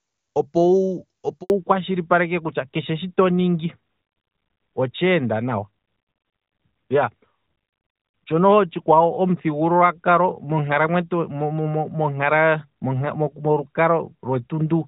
opowu opo wukwa tshilipaleke kutya keshe shi toningi, otsheenda nawa, tsho noho otshikwawo omuthigululwakalo, molukalwa lwetu ndu